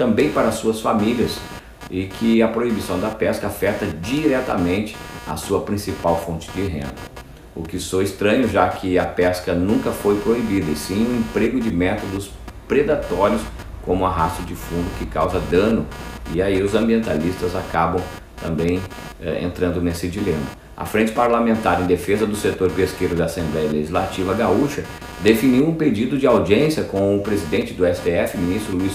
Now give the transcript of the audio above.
também para suas famílias, e que a proibição da pesca afeta diretamente a sua principal fonte de renda. O que sou estranho, já que a pesca nunca foi proibida, e sim o emprego de métodos predatórios como arrasto de fundo que causa dano, e aí os ambientalistas acabam também é, entrando nesse dilema. A Frente Parlamentar em Defesa do Setor Pesqueiro da Assembleia Legislativa Gaúcha definiu um pedido de audiência com o presidente do STF, ministro Luiz